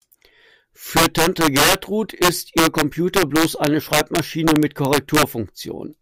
Für Tante Gertrud ist ihr Computer bloß eine Schreibmaschine mit Korrekturfunktion.